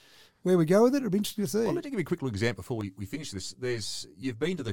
Where we go with it, it'll be interesting to see. Well, let me give you a quick little example before we, we finish this. There's you've been to the